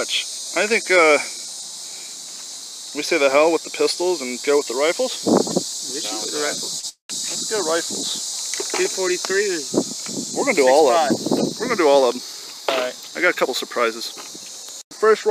much. I think uh, we say the hell with the pistols and go with the rifles? We should go with the rifles. Let's go rifles. 243 We're going to do all five. of them. We're going to do all of them. Alright. I got a couple surprises. First